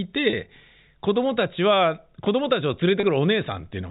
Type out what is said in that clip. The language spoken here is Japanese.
いて子供たちは子供たちを連れてくるお姉さんっていうのが